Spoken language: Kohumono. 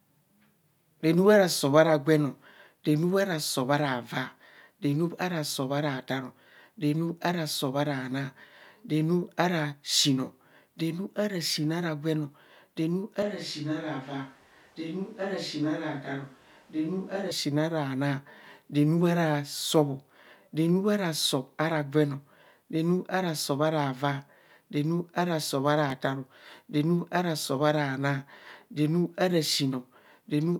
Renub ara sọb ara gwen o. renub ara sọbara vaa, renub ara sọb ara baaro. renub ara sob ara naa. renub are siin o renub ara siin ara gwen o. renub ara siin ara vaa. renub ara siin ara tasrọ. renu ara siin ara naa.